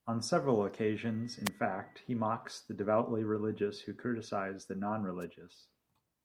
On several occasions, in fact, he mocks the devoutly religious who criticize the non-religious.